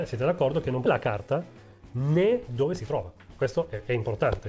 Siete d'accordo che non la carta né dove si trova. Questo è, è importante,